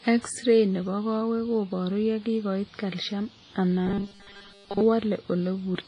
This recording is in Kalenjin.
X rays nebo koweg koboru yekokibet calcium anan kowole ole burto